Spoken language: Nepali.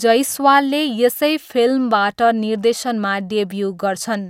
जैसवालले यसै फिल्मबाट निर्देशनमा डेब्यू गर्छन्।